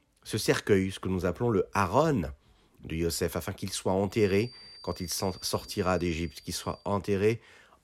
ce cercueil, ce que nous appelons le Aaron de Yosef, afin qu'il soit enterré quand il sortira d'Égypte, qu'il soit enterré